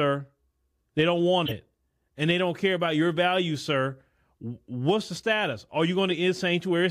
sir. They don't want it. And they don't care about your values, sir. What's the status? Are you going to end sanctuary